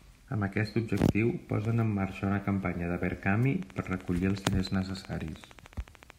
Amb aquest objectiu posen en marxa una campanya de Verkami per recollir els diners necessaris.